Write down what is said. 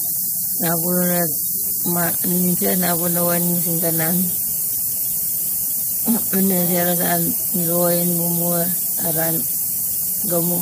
naguna ma- nim zait naguna woxin masing kanan wa- wana zera zan nia ga woxin mumua aran ga mumut